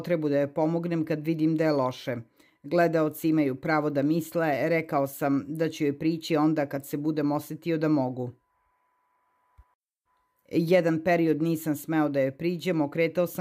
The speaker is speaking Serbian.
potrebu da je pomognem kad vidim da je loše. Gledaoci imaju pravo da misle, rekao sam da ću joj prići onda kad se budem osetio da mogu. Jedan period nisam smeo da joj priđem, okretao sam